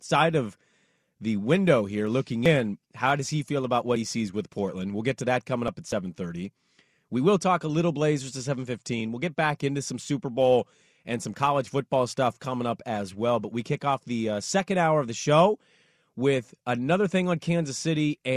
outside of the window here, looking in. How does he feel about what he sees with Portland? We'll get to that coming up at seven thirty. We will talk a little Blazers to seven fifteen. We'll get back into some Super Bowl and some college football stuff coming up as well. But we kick off the uh, second hour of the show with another thing on Kansas City